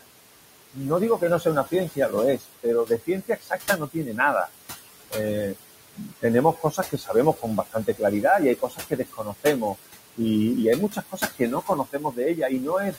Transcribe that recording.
no digo que no sea una ciencia, lo es, pero de ciencia exacta no tiene nada. Eh, tenemos cosas que sabemos con bastante claridad y hay cosas que desconocemos y, y, hay muchas cosas que no conocemos de ella y no es